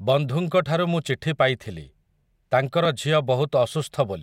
ବନ୍ଧୁଙ୍କଠାରୁ ମୁଁ ଚିଠି ପାଇଥିଲି, ତାଙ୍କର ଝିଅ ବହୁତ୍ ଅସୁସ୍ଥ ବୋଲି